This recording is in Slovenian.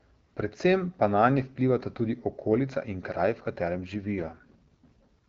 Predvsem pa nanje vplivata tudi okolica in kraj, v katerem živijo.